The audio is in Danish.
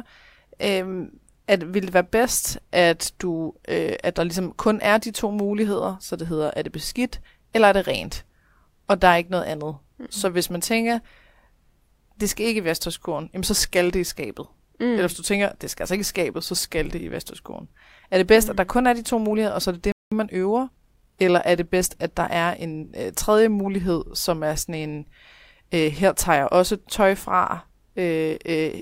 øh, at vil det være bedst, at, du, øh, at der ligesom kun er de to muligheder, så det hedder, er det beskidt, eller er det rent? Og der er ikke noget andet. Mm. Så hvis man tænker, det skal ikke i Vesterskåren, jamen så skal det i skabet. Mm. Eller hvis du tænker, det skal altså ikke i skabet, så skal det i Vesterskåren. Er det bedst, mm. at der kun er de to muligheder, og så er det det, man øver eller er det bedst, at der er en øh, tredje mulighed, som er sådan en, øh, her tager jeg også tøj fra, øh, øh,